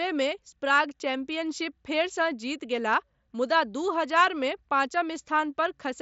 Sprague championship फेरसँ जीति गेलाह मुदा दू हजारमे पाँचम स्थान पर खसकि